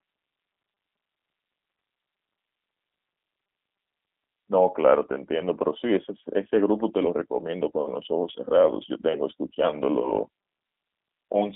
No, claro, te entiendo, pero sí, ese, es- ese grupo te lo recomiendo con los ojos cerrados. Yo tengo escuchándolo once